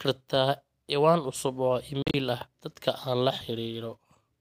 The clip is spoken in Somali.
kartaa ciwaan cusub oo iimayl ah dadka aan la xiriiro